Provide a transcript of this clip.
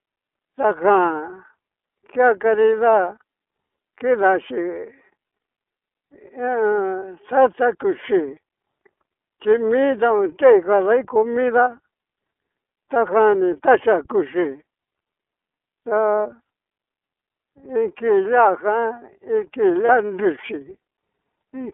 tajan kea caridad kidachí, ha a an salsa kuchí chi mi ta otuai kadai comida tajan ni taxia kuxí, ta iin kii lia jan iin ki lia nruchí, iin